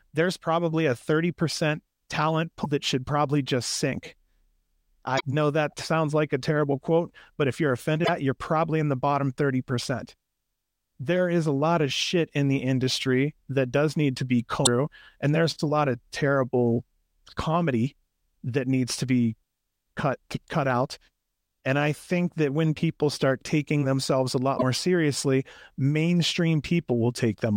There's probably a 30% talent that should probably just sink. I know that sounds like a terrible quote, but if you're offended that, you're probably in the bottom 30% there is a lot of shit in the industry that does need to be combed through. And there's a lot of terrible comedy that needs to be cut cut out. And I think that when people start taking themselves a lot more seriously, mainstream people will take them